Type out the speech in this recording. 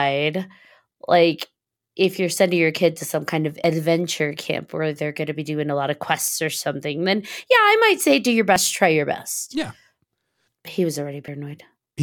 aside, like if you're sending your kid to some kind of adventure camp where they're going to be doing a lot of quests or something, then yeah, I might say do your best, try your best. Yeah. He was already paranoid. He